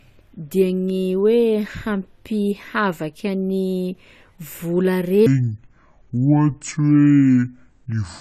dia gny hoe hampihavaky an'ny vola regny, ohatsy hoe ny